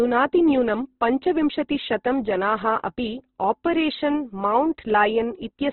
न्यूनातिन्यूनं पञ्चविंशतिशतं जनाः अपि ओपरेशन् माउण्ट लायन्